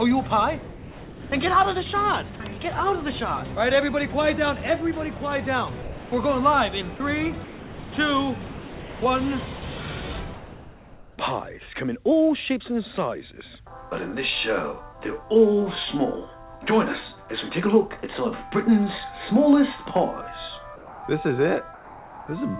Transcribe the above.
Are you a pie? Then get out of the shot! Get out of the shot! All right, everybody quiet down. Everybody quiet down. We're going live in three, two, one. Pies come in all shapes and sizes. But in this show, they're all small. Join us as we take a look at some of Britain's smallest pies. This is it? This is